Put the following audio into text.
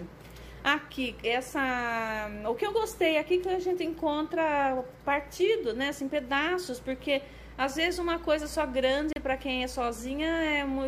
Aqui, essa... O que eu gostei aqui é que a gente encontra partido, né? Assim, pedaços, porque às vezes uma coisa só grande para quem é sozinha é,